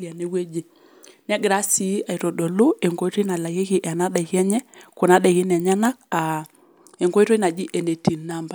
ene wueji. Negira sii aitodolu enkoitoi nalakieki kuna daiki enyena, aa enkoitoi naji ene Till number,